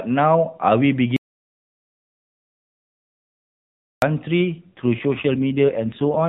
now are we beginning country through social media and so